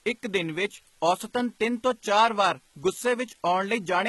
ਇੱਕ ਦਿਨ ਵਿੱਚ ਔਸਤਨ ਤਿੰਨ ਤੋਂ ਚਾਰ ਵਾਰ ਗੁੱਸੇ ਵਿੱਚ ਆਉਣ ਲਈ ਜਾਣਿਆ